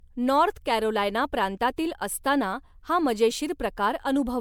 North Carolina प्रांतातील असताना हा मजेशीर प्रकार अनुभवला.